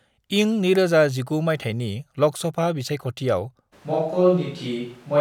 इं 2019 माइथायनि लोकसभा बिसायखथियाव मक्कल नीधि